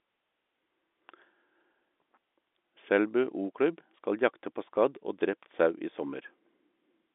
Selbu o-klubb skal jakte på skadd og drept sau i sommer.